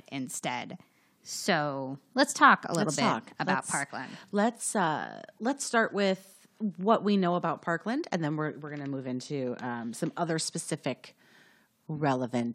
instead. So let's talk a little let's bit talk. about let's, Parkland. Let's uh, let's start with what we know about Parkland, and then we're we're going to move into um, some other specific relevant